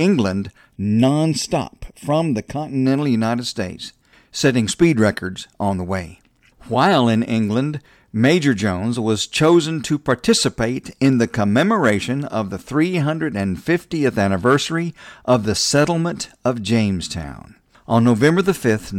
England nonstop from the continental United States, setting speed records on the way. While in England, Major Jones was chosen to participate in the commemoration of the 350th anniversary of the settlement of Jamestown. On November 5,